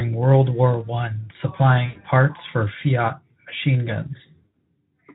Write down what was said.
World War I supplying parts for Fiat machineguns.